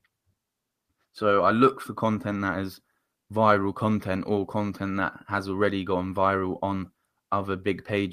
So I look for content that is viral content or content that has already gone viral on other big pages.